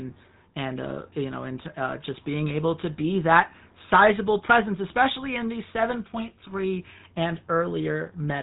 and and uh, you know, uh, just being able to be that sizable presence, especially in the 7.3 and earlier meta,